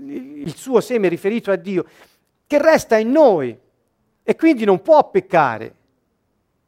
il suo seme riferito a Dio, che resta in noi e quindi non può peccare,